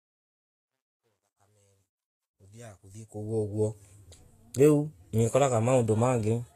yaani wakwa ukurwe thakameri uthiaga kuthie oguo, riu niokaraga mangay